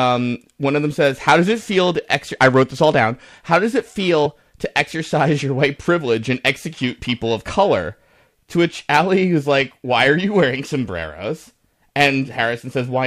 um, one of them says, "How does it feel to ex?" I wrote this all down. How does it feel to exercise your white privilege and execute people of color? To which Allie is like, "Why are you wearing sombreros?" And Harrison says, "Why